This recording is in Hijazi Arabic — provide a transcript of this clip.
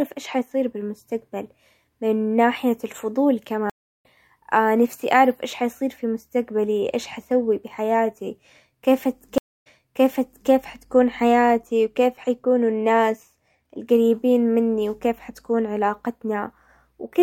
ايش حيصير بالمستقبل. من ناحية الفضول كمان نفسي اعرف ايش حيصير في مستقبلي، ايش حسوي بحياتي، كيف-كيف حتكون حياتي، وكيف حيكونوا الناس القريبين مني، وكيف حتكون علاقتنا وكذا